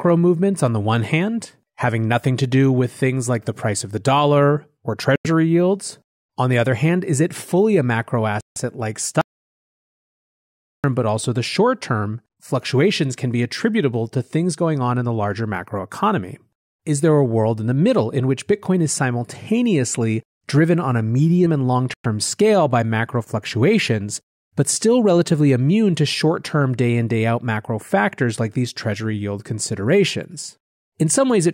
movements on the one hand, having nothing to do with things like the price of the dollar or treasury yields? On the other hand, is it fully a macro asset like stocks, term but also the short term fluctuations can be attributable to things going on in the larger macro economy? Is there a world in the middle in which Bitcoin is simultaneously driven on a medium and long term scale by macro fluctuations but still relatively immune to short term day in day out macro factors like these treasury yield considerations. In some ways, it